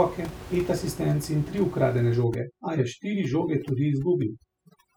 skoke, pet asistenc in tri ukradene žoge, a je štiri žoge tudi izgubil.